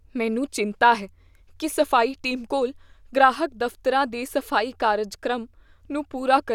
ਮੈਨੂੰ ਚਿੰਤਾ ਹੈ ਕੀ ਸਫ਼ਾਈ ਟੀਮ ਕੋਲ ਗ੍ਰਾਹਕ ਦਫ਼ਤਰਾਂ ਦੇ ਸਫ਼ਾਈ ਕਾਰਜਕ੍ਰਮ ਨੂੰ ਪੂਰਾ